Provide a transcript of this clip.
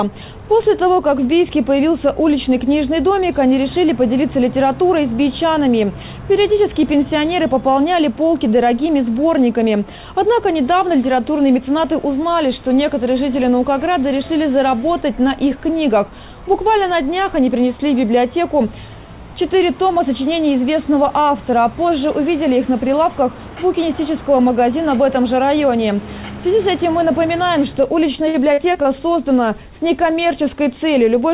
После того, как в Бийске появился уличный книжный домик, они решили поделиться литературой с бийчанами. Периодически пенсионеры пополняли полки дорогими сборниками. Однако недавно литературные меценаты узнали, что некоторые жители Наукограда решили заработать на их книгах. Буквально на днях они принесли в библиотеку Четыре тома сочинений известного автора, а позже увидели их на прилавках букинистического магазина в этом же районе. В связи с этим мы напоминаем, что уличная библиотека создана с некоммерческой целью. Любой